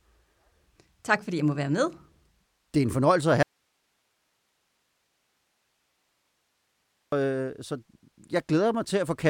Tak, fordi jeg må være med. Det er en fornøjelse at have øh, så jeg glæder mig til at få